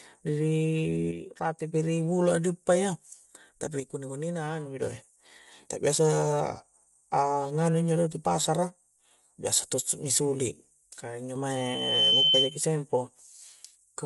rate' pi ri' bula' diuppa' ya tapi kunni-kunni' na anu'mi do ta' biasa a' nganu' injo' nu do' di pasara' kah biasa to' si' missuli kah injo' mae' guppa' jaki' sempo'